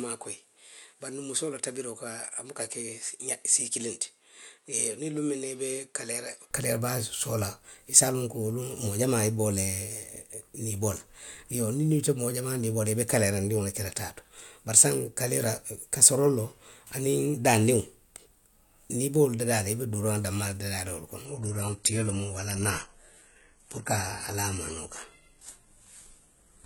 maakoyi; bari musoo la tabiroo ka, buka ke sii kiliŋ ti. Iyoo luŋ miŋ na i be kaleera, kaleera baa soo la i se a loŋ ko wo luŋo, moo jamaa i be wolu le, niiboo la. Iyoo niŋ duŋ ite moo jamaa niiboo la, i be kaleerandiŋo le ke la taa to. bari saayiŋ, kaleera, kaselooroo, aniŋ daandiŋo, niŋ i be wolu dadaa la, i be duuraŋo danmaa le dadaa la wolu kono. Wo duuraŋo. tiyoo lemu walla. naa puru ka a, a laa maanoo kaŋ.